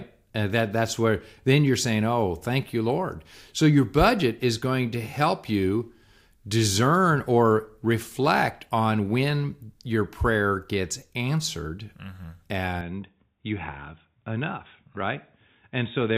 And that that's where then you're saying, "Oh, thank you, Lord." So your budget is going to help you discern or reflect on when your prayer gets answered mm-hmm. and you have enough, right? And so